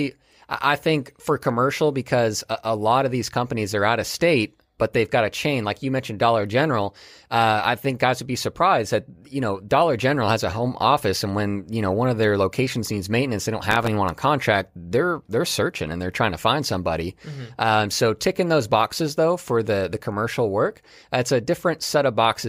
I think for commercial because a, a lot of these companies are out of state but they've got a chain. Like you mentioned Dollar General. Uh, I think guys would be surprised that, you know, Dollar General has a home office and when, you know, one of their locations needs maintenance, they don't have anyone on contract. They're, they're searching and they're trying to find somebody. Mm-hmm. Um, so ticking those boxes though for the, the commercial work, that's a different set of boxes